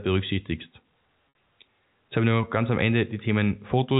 berücksichtigst. Jetzt habe ich nur ganz am Ende die Themen Fotos,